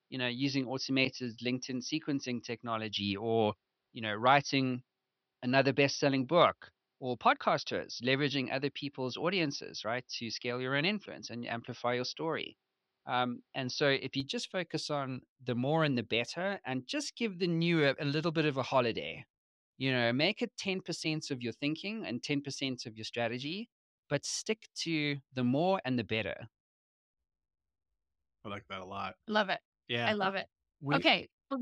you know using automated linkedin sequencing technology or you know writing another best-selling book or podcasters, leveraging other people's audiences right to scale your own influence and amplify your story um, and so if you just focus on the more and the better and just give the new a, a little bit of a holiday you know make it 10% of your thinking and 10% of your strategy but stick to the more and the better. I like that a lot. Love it. Yeah. I love it. We, okay.